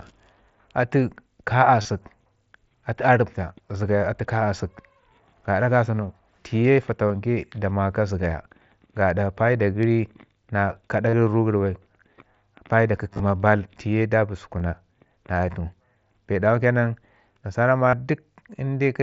atu ka asek atu a rəpta atu ka asək, gaɗa ka sunu ti ye fatawanke da maka zəgaya gaɗa paida gərina kari rugəri ba paida kə kəma baal tiye da bi sukuna na atu. Bee dawu ke nan nasura ramma duk ka